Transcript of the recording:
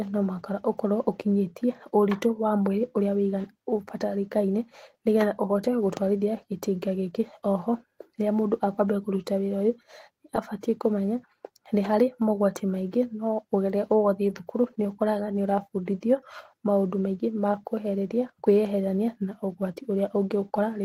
no nginya ũkorwo ũkinyĩtie ũritũ wa mwĩrĩ ũrĩa ũbatarĩkaine, nĩgetha ũhote gũtwarithia gĩtinga gĩkĩ. Oho rĩrĩa mũndũ akwambia kũruta wĩra ũyũ, nĩ abatiĩ kũmenya nĩ harĩ mogwati maingĩ, no rĩrĩa ũgũthiĩ thukuru nĩũkoraga nĩ ũrabundithio maũndũ maingĩ ma kwehereria kwĩyeherania na ũgwati ũrĩa ũngĩgũkora